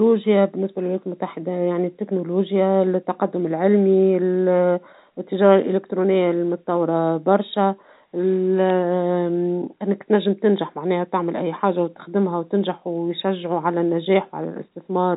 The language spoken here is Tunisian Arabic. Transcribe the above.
بالنسبة للولايات المتحدة يعني التكنولوجيا ،التقدم العلمي التجارة الالكترونية ، متطورة برشا ، أنك تنجم تنجح معناها وتعمل اي حاجة وتخدمها وتنجح ويشجعوا على النجاح وعلى الاستثمار